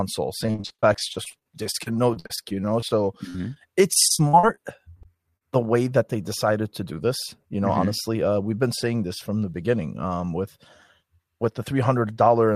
console same specs just disc and no disc you know so mm-hmm. it's smart the way that they decided to do this you know mm-hmm. honestly uh, we've been saying this from the beginning um, with with the $300